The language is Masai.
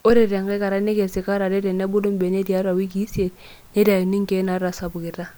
Ore tenkae kata neikesi kat are tenebulu mbenek tiatwa wikii isiet, neitayuni nkiek naatasapukita.